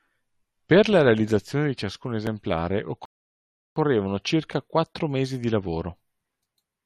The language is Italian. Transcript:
Per la realizzazione di ciascun esemplare occorrevano circa quattro mesi di lavoro.